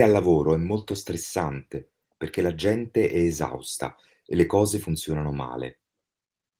a lavoro è molto stressante perché la gente è esausta e le cose funzionano male.